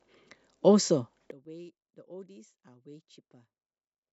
also the way the oldies are way cheaper